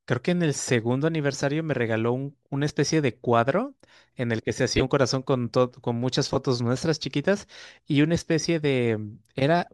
creo que en el segundo aniversario me regaló un- una especie de cuadro en el que se hacía un corazón con, to- con muchas fotos nuestras chiquitas y una especie de, mm, era,